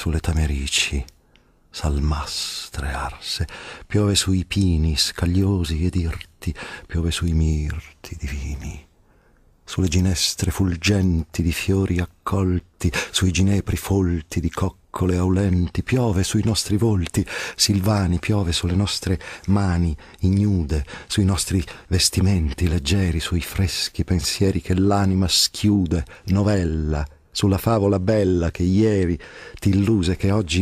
sulle tamerici, salmasse nostre arse, piove sui pini scagliosi ed irti, piove sui mirti divini sulle ginestre fulgenti di fiori accolti, sui ginepri folti di coccole aulenti, piove sui nostri volti, silvani, piove sulle nostre mani ignude, sui nostri vestimenti leggeri, sui freschi pensieri che l'anima schiude, novella, sulla favola bella che ieri ti illuse, che oggi